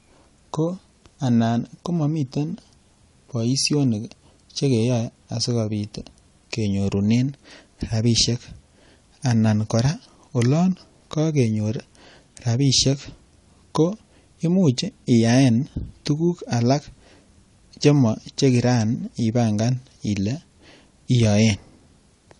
ko anan ko momiten boisionik Che keyoe asi kenyorunen rabisiek anan kora oloon kokenyor rabisiek ko Imuch iyaen tuguk alak Che moche Kiran ibangan ile iyoen